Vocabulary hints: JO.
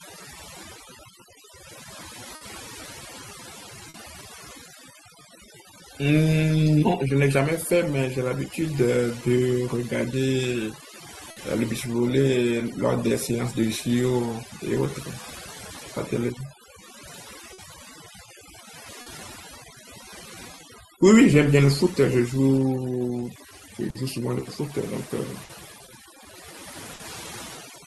Hmm, non, je ne l'ai jamais fait, mais j'ai l'habitude euh, de regarder euh, le beach volley lors des séances de JO et autres. à la télé. Oui, oui, j'aime bien le foot. Je joue, je joue souvent le foot. Donc, euh,